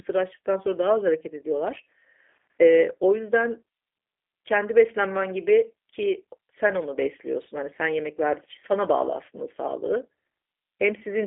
kısır açtıktan sonra daha az hareket ediyorlar. Ee, o yüzden kendi beslenmen gibi ki sen onu besliyorsun. Hani sen yemek verdiği için sana bağlı aslında sağlığı. Hem sizin